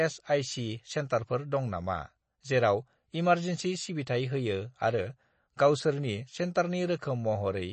ESIC. सेन्टारफोर दं नामा जेराव इमारजेनसि सिबिथाय होयो आरो गावसोरनि सेन्टारनि रोखोम महरै